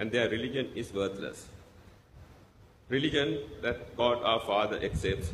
and their religion is worthless. Religion that God our Father accepts